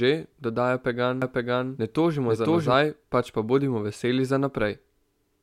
že, dodaja Pegan: "Ne tožimo za nazaj, pač pa bodimo veseli za naprej.